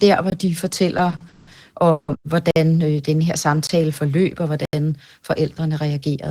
der, hvor de fortæller om, hvordan øh, denne her samtale forløb, og hvordan forældrene reagerede